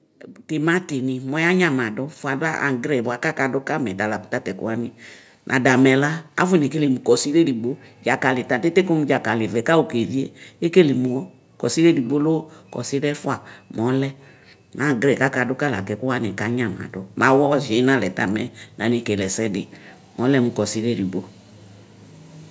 timatine mɔya nyamadʋ fiadʋ agrɛ bʋakʋ akadʋ kamɛ takʋ tatɛkʋ wanɩ nada mɛ la afɔ nekelemʋ kɔsida edigbo dzakalita titiko mʋ dzakalivɛ kayɔ levie ekele mʋ kɔsidefigbo kɔsidɛfʋa mʋlɛ nagrɛ kakadʋkɛ lakʋ ɛkʋ wanɩ kanyama dʋ mɛ awʋ ɔziɛ nalɛta manekele ɛsɛdi mɛ alɛmʋ kɔsidɛ edigbo.